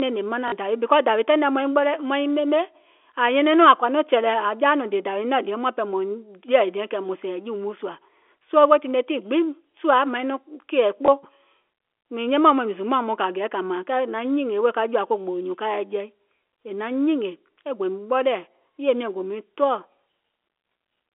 ɓɔlɛ̀ɛ̀, soo weètine gbiŋ sùȧ maiŋ nɔŋ kɛ̀ɛ̀ kpo, mìŋ yɛmɛ̀ùm mɔŋ mìŋ zuumȧùm mɔŋ kȧ mȧȧŋ, kɛɛ è naŋ nyìngè wèè ka yɛi jɔ̀ȧ gbòò nyùùŋ ka yɛi jɛi, è naŋ nyìngè, e gòim ɓɔlɛ̀ɛ̀, yèye miɔ̀ŋ gò miŋ tɔɔ̀,